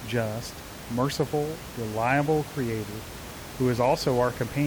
just, merciful, reliable Creator, who is also our companion